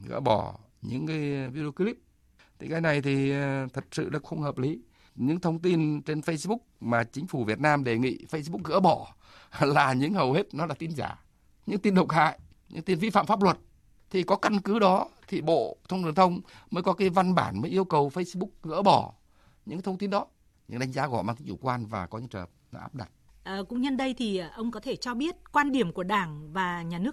gỡ bỏ những cái video clip thì cái này thì ờ, thật sự là không hợp lý những thông tin trên Facebook mà chính phủ Việt Nam đề nghị Facebook gỡ bỏ là những hầu hết nó là tin giả những tin độc hại những tin vi phạm pháp luật thì có căn cứ đó thì bộ thông truyền thông mới có cái văn bản mới yêu cầu Facebook gỡ bỏ những thông tin đó những đánh giá của mang tính chủ quan và có những trường hợp là áp đặt À, cũng nhân đây thì à, ông có thể cho biết quan điểm của Đảng và nhà nước